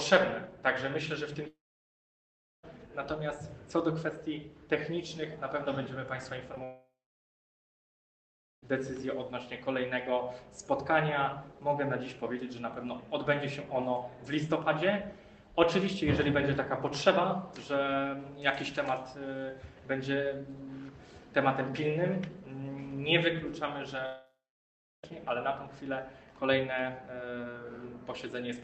potrzebne. Także myślę, że w tym Natomiast co do kwestii technicznych, na pewno będziemy Państwa informować, decyzje odnośnie kolejnego spotkania. Mogę na dziś powiedzieć, że na pewno odbędzie się ono w listopadzie. Oczywiście, jeżeli będzie taka potrzeba, że jakiś temat y, będzie tematem pilnym, nie wykluczamy, że wcześniej, ale na tą chwilę Kolejne e, posiedzenie jest